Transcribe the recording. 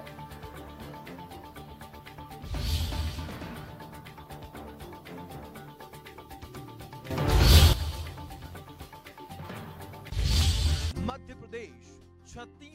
Madhya Pradesh Chhattisgarh